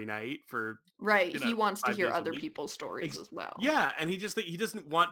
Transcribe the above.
night for right you know, he wants to hear other people's stories Ex- as well yeah and he just he doesn't want